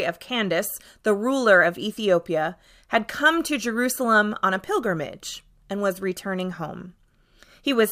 of Candace, the ruler of Ethiopia, had come to Jerusalem on a pilgrimage and was returning home. He was